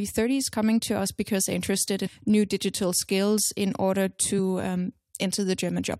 30s, coming to us because they're interested in new digital skills in order to um, enter the German job